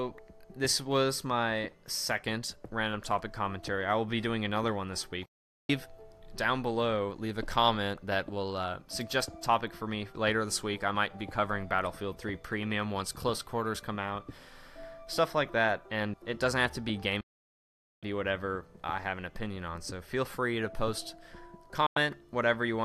this was my second random topic commentary I will be doing another one this week leave down below leave a comment that will uh, suggest a topic for me later this week I might be covering Battlefield 3 Premium once close quarters come out stuff like that and it doesn't have to be gaming be whatever I have an opinion on so feel free to post comment whatever you want